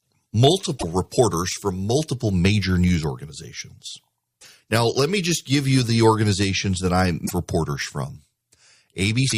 multiple reporters from multiple major news organizations now, let me just give you the organizations that I reporters from ABC,